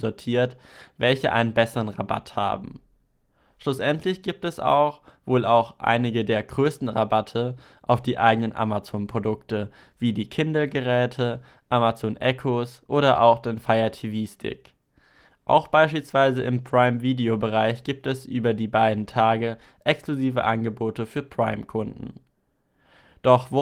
sortiert, welche einen besseren Rabatt haben. Schlussendlich gibt es auch wohl auch einige der größten Rabatte auf die eigenen Amazon-Produkte, wie die Kindle-Geräte, Amazon Echos oder auch den Fire TV Stick. Auch beispielsweise im Prime-Video-Bereich gibt es über die beiden Tage exklusive Angebote für Prime-Kunden. Doch